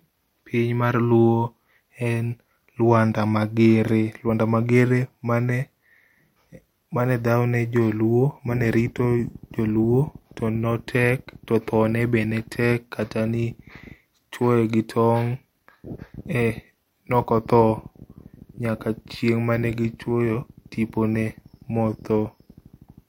piny mar luo en Luanda Magere, Luanda Mager mane dhaw ne joluo, mane rito joluo to notek, to thone be netek kata ni chuoye gi tong, ne ok otho nyaka chieng mane gichuoyo tipone ma otho